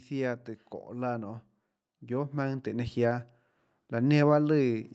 ziaã tùhå çóhå laã nionê guiohà jmaønâ tùhå nenhê jiáâ laã nenã pahâ lùã